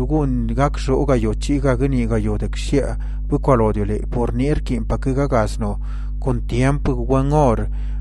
no gon, gak royagochiga no yago dekshieꞌ wkalodelie por eki degagasno kon tiempo wenor